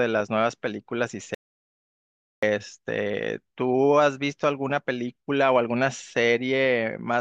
de las nuevas películas y Este, ¿tú has visto alguna película o alguna serie más